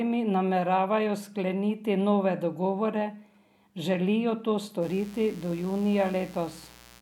nameravajo skleniti nove dogovore, želijo to storiti do junija letos.